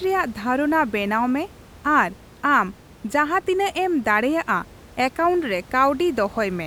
ᱨᱮᱭᱟᱜ ᱫᱷᱟᱨᱚᱱᱟ ᱵᱮᱱᱟᱣ ᱢᱮ ᱟᱨ ᱟᱢ ᱡᱟᱸᱦᱟ ᱛᱤᱱᱟᱹᱜ ᱮᱢ ᱫᱟᱲᱮᱭᱟᱜᱼᱟ ᱮᱠᱟᱣᱩᱱᱴ ᱨᱮ ᱠᱟᱹᱣᱰᱤ ᱫᱚᱦᱚᱭ ᱢᱮ